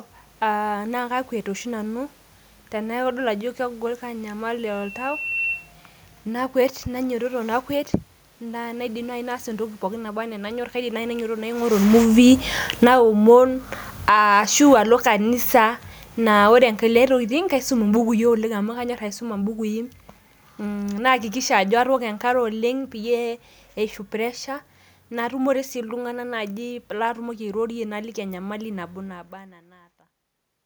naa kakwet oshi nanu tenadol ajo kaanyamal oltau, nakwet, nainyiotot nakwet, naa naidim naaji naas entoki pookin naba anaa enanyor, kaidim naaji nainyiototo naing'or e movie ,naomon, ashu alo kanisa. naa ore kulie tokitin naa kaisum ibukui oleng amu kanyor aisuma mbukui, nayakikisha ajo atooko enkare oleng, peyie eishu pressure, natumore iltunganak aliki enyamali naba anaa enaata.